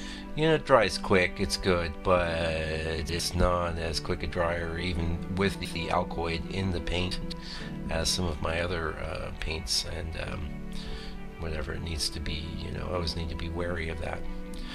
you know, it dries quick, it's good, but it's not as quick a dryer, even with the alkyd in the paint, as some of my other uh, paints and um, whatever it needs to be. You know, I always need to be wary of that.